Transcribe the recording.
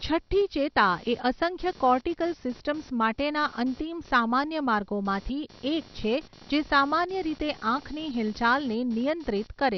છઠ્ઠી ચેતા એ અસંખ્ય કોર્ટિકલ સિસ્ટમ્સ માટેના અંતિમ સામાન્ય માર્ગોમાંથી એક છે જે સામાન્ય રીતે આંખની હિલચાલને નિયંત્રિત કરે